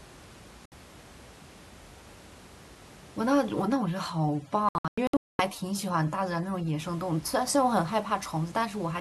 我那我那我觉得好棒啊，因为我还挺喜欢大自然那种野生动物。虽然虽然我很害怕虫子，但是我还